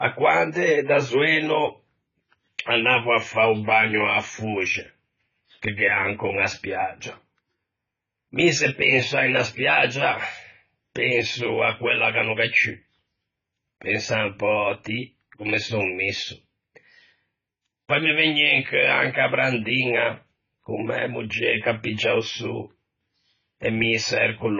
À quande da zoeno anavo à fâ o bagno a-a Foxe, che gh'ea ancon a spiagia. Mi, se penso à unna spiagia, penso à quella che no gh'é ciù, pensa un pö ti comme son misso. Pöi me vëgne in cheu anche a brandiña con mæ moggæ ch'a piggia o sô, e mi çerco